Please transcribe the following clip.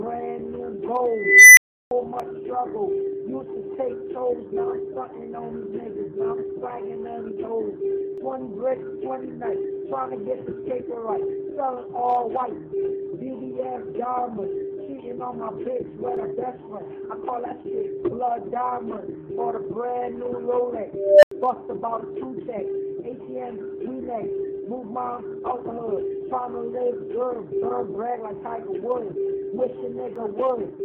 brand new gold. So much struggle. Used to take toes, now I'm on these niggas. Now I'm swagging on these hoes. 20 bricks, 20 nights. Trying to get the paper right. Selling all white. BBS diamonds. Cheating on my bitch with a best friend. I call that shit blood diamond. Bought a brand new Rolex. Bust about a 2 check, ATM, we next. Move mom out the hood. Father, they good, thoroughbred like Tiger Woods. Wish a nigga would.